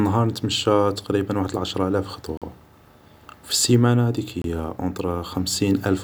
النهار نتمشا تقريبا واحد العشرالاف خطو ، في السيمانة هاديك هي ، اونطر خمسين الف